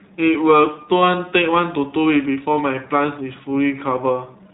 it will took take one to two week before my plants will fully recover